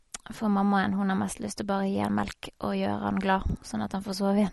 For mammaen, hun har mest lyst å bare gi han melk og gjøre han glad, sånn at han får sove igjen.